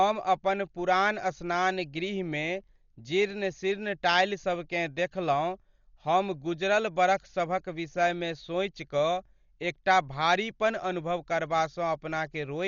हम अपन पुरान स्नानगृहमे जीर्ण शीर्ण टाइलसबकेँ देखलहुँ, हम गुजरल बरखसभक विषयमे सोचिकऽ एकटा भारीपन अनुभव करबासँ अपनाकेँ